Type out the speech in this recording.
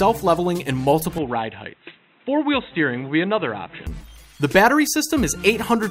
self-leveling and multiple ride heights. Four-wheel steering will be another option. The battery system is 800